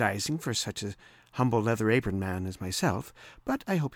for such a humble leather apron man as myself, but I hope